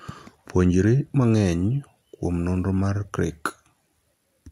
Puonjri mang'eny kuom nonro mar 'CRIC'.